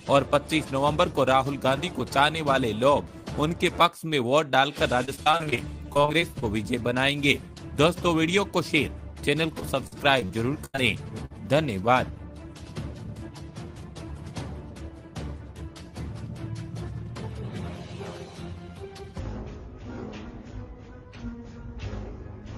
और 25 नवंबर को राहुल गांधी को चाहने वाले लोग उनके पक्ष में वोट डालकर राजस्थान में कांग्रेस को विजय बनाएंगे दोस्तों वीडियो को शेयर चैनल को सब्सक्राइब जरूर करें धन्यवाद